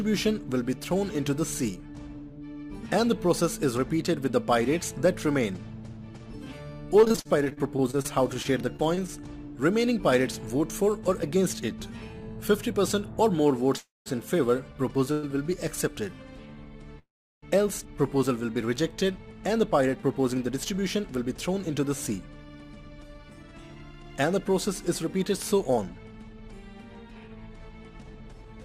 distribution will be thrown into the sea. And the process is repeated with the pirates that remain. Oldest pirate proposes how to share the coins, remaining pirates vote for or against it. 50% or more votes in favor, proposal will be accepted. Else, proposal will be rejected and the pirate proposing the distribution will be thrown into the sea and the process is repeated so on.